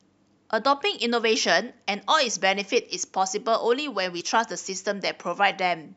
adopting innovation and all its benefit is possible only when we trust the system that provide them